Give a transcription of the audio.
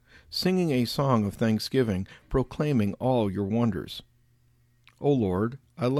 singing a song of thanksgiving, proclaiming all your wonders. O Lord, I